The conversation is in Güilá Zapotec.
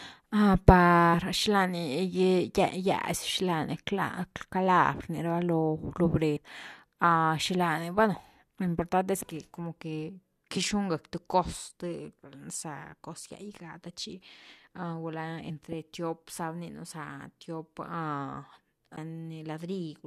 Par xila ni giaz-giaz calav rni raba lo bred, xilani, bueno lo importante es que como que quixu ni gecki th cos, rth za cos gya’gy ah te chi, gula entre tiop za rninu za tiop, ni ladrill